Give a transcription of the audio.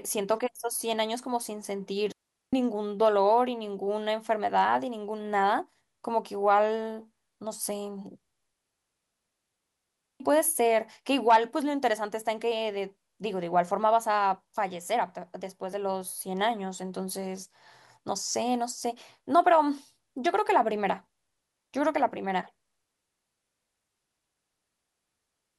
siento que esos 100 años como sin sentir ningún dolor y ninguna enfermedad y ningún nada, como que igual, no sé. puede ser. Que igual, pues lo interesante está en que, de- digo, de igual forma vas a fallecer apta- después de los 100 años. Entonces, no sé, no sé. No, pero mm, yo creo que la primera. Yo creo que la primera.